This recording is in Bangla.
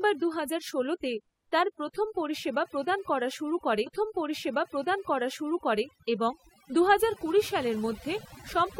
দুহাজার ষোলোতে তার প্রথম পরিষেবা প্রদান করা শুরু করে এবং দুহাজার কুড়ি সালের মধ্যে সম্পূর্ণ